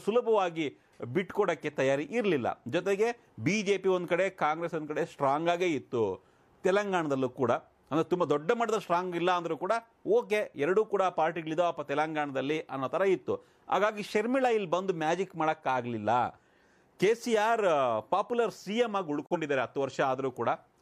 ಸುಲಭವಾಗಿ ಬಿಟ್ಕೊಡೋಕ್ಕೆ ತಯಾರಿ ಇರಲಿಲ್ಲ ಜೊತೆಗೆ ಬಿ ಜೆ ಪಿ ಒಂದು ಕಡೆ ಕಾಂಗ್ರೆಸ್ ಒಂದು ಕಡೆ ಸ್ಟ್ರಾಂಗಾಗೇ ಇತ್ತು ತೆಲಂಗಾಣದಲ್ಲೂ ಕೂಡ ಅಂದರೆ ತುಂಬ ದೊಡ್ಡ ಮಟ್ಟದ ಸ್ಟ್ರಾಂಗ್ ಇಲ್ಲ ಅಂದರೂ ಕೂಡ ಓಕೆ ಎರಡೂ ಕೂಡ ಪಾರ್ಟಿಗಳಿದೋ ಅಪ್ಪ ತೆಲಂಗಾಣದಲ್ಲಿ ಅನ್ನೋ ಥರ ಇತ್ತು ಹಾಗಾಗಿ ಶರ್ಮಿಳಾ ಇಲ್ಲಿ ಬಂದು ಮ್ಯಾಜಿಕ್ ಮಾಡೋಕ್ಕಾಗಲಿಲ್ಲ K C R popular C M ಆಗಿ ಉಳ್ಕೊಂಡಿದ್ದಾರೆ ಹತ್ತು ವರ್ಷ ಆದರೂ ಕೂಡ